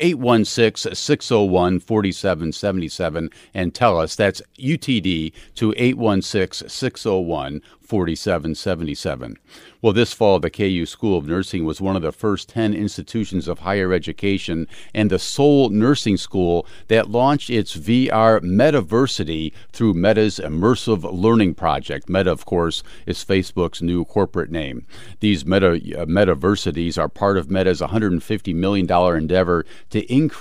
816 601 4777 and tell us. That's UTD to 816 601 4777. Well, this fall, the KU School of Nursing was one of the first 10 institutions of higher education and the sole nursing school that launched its VR Metaversity through Meta's Immersive Learning Project. Meta, of course, is Facebook's new corporate name. These meta, uh, metaversities are part of Meta's $150 million endeavor to increase